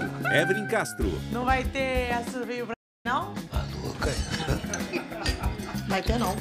Evelyn Castro. Não vai ter assobio pra não? Tá louca. vai ter, não.